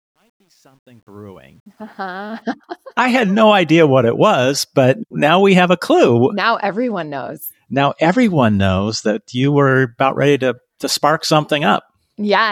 might be something brewing. I had no idea what it was, but now we have a clue. Now everyone knows. Now everyone knows that you were about ready to to spark something up. Yes,